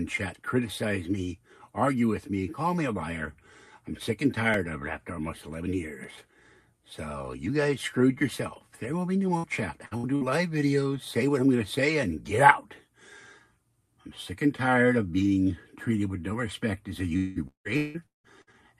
chat criticize me argue with me, call me a liar. I'm sick and tired of it after almost 11 years. So you guys screwed yourself. There will be no more chat. I will do live videos, say what I'm going to say, and get out. I'm sick and tired of being treated with no respect as a YouTube creator